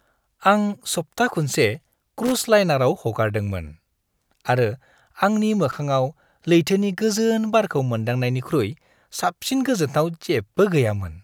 आं सप्था खुनसे क्रुज लाइनाराव हगारदोंमोन, आरो आंनि मोखांआव लैथोनि गोजोन बारखौ मोनदांनायनिख्रुइ साबसिन गोजोनथाव जेबो गैयामोन।